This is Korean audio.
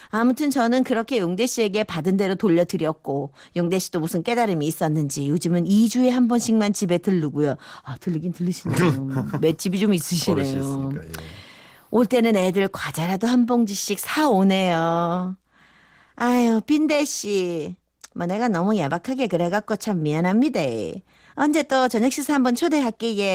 아무튼 저는 그렇게 용대 씨에게 받은 대로 돌려드렸고 용대 씨도 무슨 깨달음이 있었는지 요즘은 2주에 한 번씩만 집에 들르고요. 아 들르긴 들리시네요. 맷집이 음. 좀 있으시네요. 예. 올 때는 애들 과자라도 한 봉지씩 사오네요. 아유, 빈대씨. 뭐 내가 너무 야박하게 그래갖고 참 미안합니다. 언제 또 저녁 식사 한번 초대할게예.